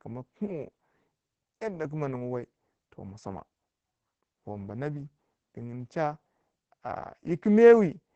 kama pume yanda ku mo ning wai mo somo wan banabi diyin cha yikimiwi